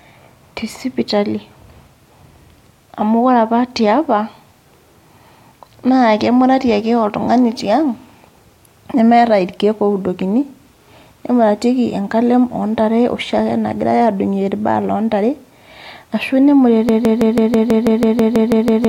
tee sipitali amu ore tiapa naa kemurati ake oltung'ani tiang nemeeta irkeek oudukoni nemuratikie enkalem oo ntare nagirai oshiake adungie irbaa loo ntare arashu ninye nemuratikie